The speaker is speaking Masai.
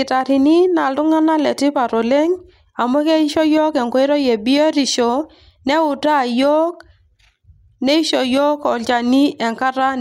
irkitarini naa iltunganak le tipat oleng amu keisho yiook enkoitoi e biotisho neutaa yiok ,neisho yiook olchani enkata